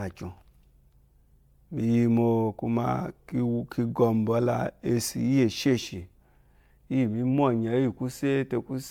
kálákyo imi mingɔ mbale ɛsóíyé shéshi áyímí mɔnyé íyí kúsé